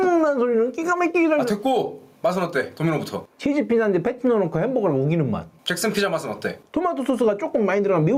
살먹는 소리는 끼가 막히게 잘 아, 됐고 맛은 어때? 도미노부터 치즈 피자인데 패티 넣어놓고 햄버거랑 우기는 맛 잭슨 피자 맛은 어때? 토마토 소스가 조금 많이 들어간 미국